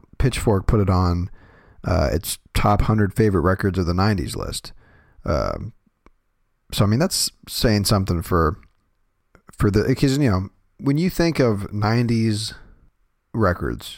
Pitchfork put it on uh, its top 100 favorite records of the 90s list. Um, so, I mean, that's saying something for, for the, because, you know, when you think of 90s records,